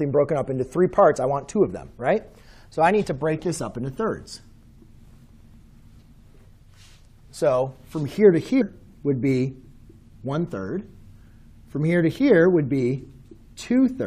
broken up into three parts, I want two of them, right? So I need to break this up into thirds. So from here to here would be one third. From here to here would be two